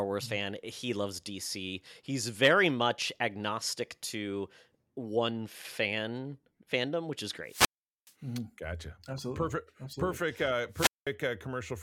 Wars fan. He loves DC. He's very much agnostic to one fan fandom, which is great. Mm-hmm. Gotcha. Absolutely. Perfect. Absolutely. Perfect. Uh, uh, commercial